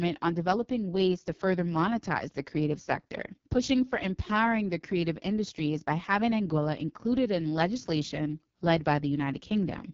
on developing ways to further monetize the creative sector, pushing for empowering the creative industries by having Anguilla included in legislation led by the United Kingdom.